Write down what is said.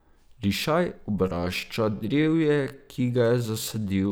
Lišaj obrašča drevje, ki ga je zasadil